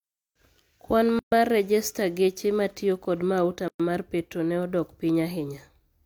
Kwan mar rejesta geche matiyo kod mauta mar petro ne odok piny ahinya.